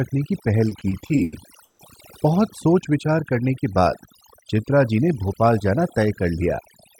रखने की पहल की थी बहुत सोच विचार करने के बाद चित्रा जी ने भोपाल जाना तय कर लिया